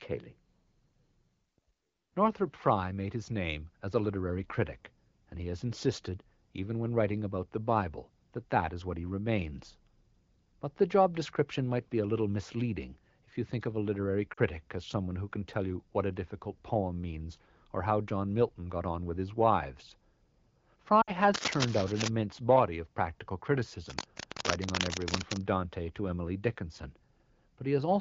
Cayley. Northrop Frye made his name as a literary critic, and he has insisted, even when writing about the Bible, that that is what he remains. But the job description might be a little misleading if you think of a literary critic as someone who can tell you what a difficult poem means or how John Milton got on with his wives. Frye has turned out an immense body of practical criticism, writing on everyone from Dante to Emily Dickinson. But he has